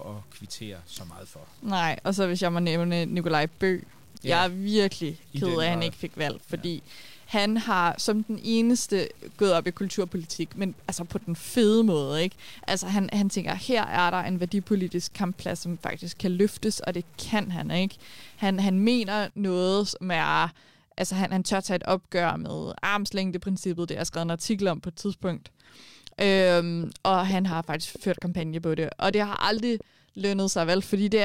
at kvittere så meget for. Nej, og så hvis jeg må nævne Nikolaj Bø, Yeah. Jeg er virkelig ked af, at han ikke fik valg, fordi ja. han har som den eneste gået op i kulturpolitik, men altså på den fede måde, ikke? Altså han, han tænker, her er der en værdipolitisk kampplads, som faktisk kan løftes, og det kan han, ikke? Han, han mener noget, som er... Altså han, han tør tage et opgør med armslængdeprincippet, det har jeg skrevet en artikel om på et tidspunkt. Øhm, og han har faktisk ført kampagne på det. Og det har aldrig lønnet sig, vel? Fordi det